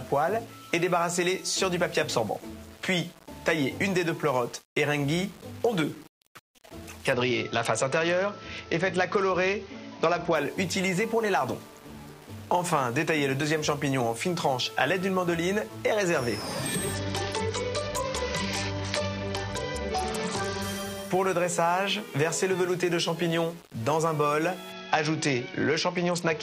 poêle et débarrassez-les sur du papier absorbant. Puis, taillez une des deux pleurotes et en deux. Quadrillez la face intérieure et faites-la colorer dans la poêle utilisée pour les lardons. Enfin, détailler le deuxième champignon en fines tranches à l'aide d'une mandoline et réservé. Pour le dressage, versez le velouté de champignons dans un bol, ajoutez le champignon snacké,